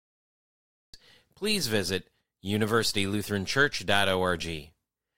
to please visit universitylutheranchurch.org.